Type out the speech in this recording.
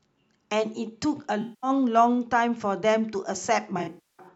and it look a long long time for them to accept my product